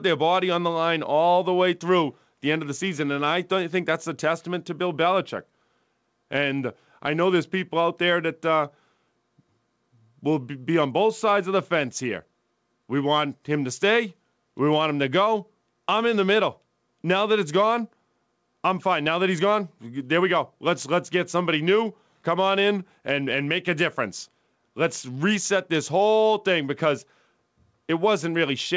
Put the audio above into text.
their body on the line all the way through the end of the season, and I don't think that's a testament to Bill Belichick. And I know there's people out there that uh, will be on both sides of the fence here. We want him to stay. We want him to go. I'm in the middle. Now that it's gone, I'm fine. Now that he's gone, there we go. Let's let's get somebody new. Come on in and and make a difference. Let's reset this whole thing because it wasn't really shaped